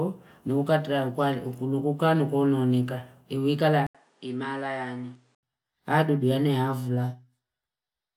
ni ukatra, ukulukuka, nukononika. Iwikala imala yani. Hadudu yane yafla.